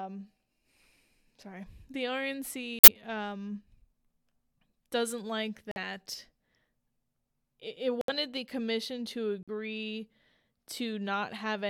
um, sorry the RNC um, doesn't like that it wanted the commission to agree to not have